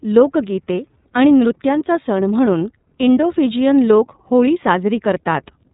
लोकगीते आणि नृत्यांचा सण म्हणून इंडो फिजियन लोक होळी साजरी करतात.